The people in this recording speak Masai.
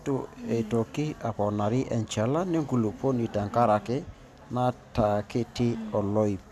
neitu eitoki aponari enchalan enkulupuoni tenkaraki nataakiti olaip.